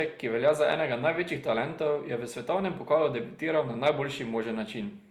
ki velja za enega največjih talentov, je v svetovnem pokalu debitiral na najboljši možen način.